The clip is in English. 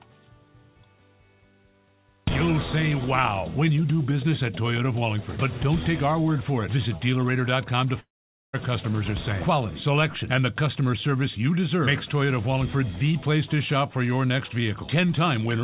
say wow when you do business at Toyota of Wallingford. But don't take our word for it. Visit dealerrater.com to our customers are saying. Quality, selection, and the customer service you deserve makes Toyota of Wallingford the place to shop for your next vehicle. 10 time winner